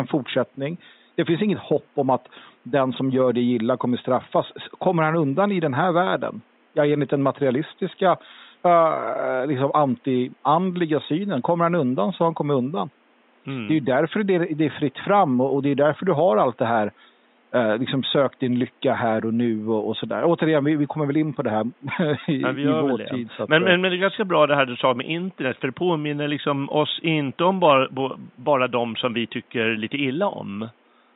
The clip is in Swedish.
fortsättning. Det finns inget hopp om att den som gör det gilla kommer straffas. Kommer han undan i den här världen? Ja, enligt den materialistiska, uh, liksom anti-andliga synen, kommer han undan så han kommer undan. Mm. Det är ju mm. därför det är, det är fritt fram och, och, det är därför du har allt det här. Eh, liksom sök din lycka här och nu och, och sådär. Återigen, vi, vi kommer väl in på det här i, ja, i vår det. tid. Att, men, men, eh, men, det är ganska bra det här du sa med internet, för det påminner liksom oss inte om bara, bara de som vi tycker lite illa om